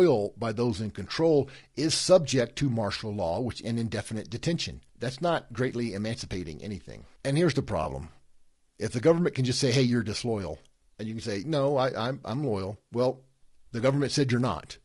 by those in control is subject to martial law, which and indefinite detention. That's not greatly emancipating anything. And here's the problem: if the government can just say, "Hey, you're disloyal," and you can say, "No, I, I'm I'm loyal," well, the government said you're not,